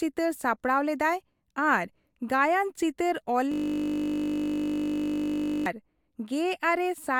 ᱪᱤᱛᱟᱹᱨ ᱥᱟᱯᱲᱟᱣ ᱞᱮᱫᱟᱭ ᱟᱨ ᱜᱟᱭᱟᱱ ᱪᱤᱛᱟᱹᱨ ᱚᱞ ᱟᱨ